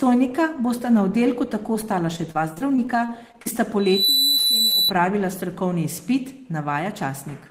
predstojnika bosta na oddelku tako ostala še dva zdravnika, ki sta poleti in jeseni opravila strokovni izpit, navaja časnik.